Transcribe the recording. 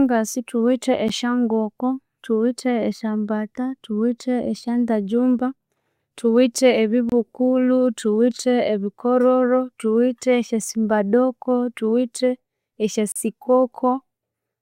ebyangasi thuwithe esya ngoko, thuwithe esya mbatha, thuwithe esya ntajumba, thuwithe ebibukulhu, thuwithe ebikororo, thuwithe esya simba doko, thuwithe esya sikoko,